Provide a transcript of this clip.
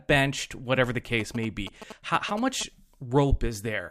benched whatever the case may be how, how much rope is there